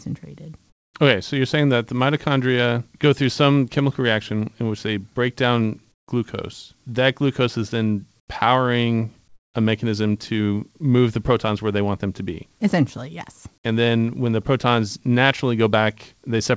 concentrated. Okay, so you're saying that the mitochondria go through some chemical reaction in which they break down glucose. That glucose is then powering a mechanism to move the protons where they want them to be. Essentially, yes. And then when the protons naturally go back, they separate